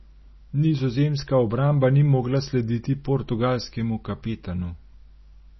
Nizozemska obramba ni mogla slediti portugalskemu kapetanu.